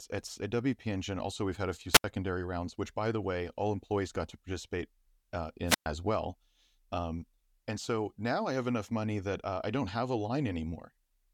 at, at, WP Engine, also we've had a few secondary rounds, which, by the way, all employees got to participate uh, in as well. Um, and so now I have enough money that uh, I don't have a line anymore.